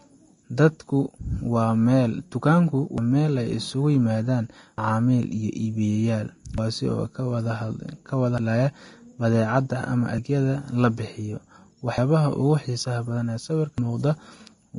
Dukaanku waa meel ay isugu yimaadaan macaamiil iyo iibiyayaal, kuwaasoo ka wada hadlaya badeecada ama adeegyada la bixiyo. Waxyaabaha ugu xiisaha badan ee sawirka muuqda